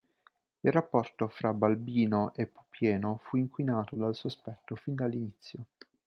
Il rapporto fra Balbino e Pupieno fu inquinato dal sospetto fin dall'inizio.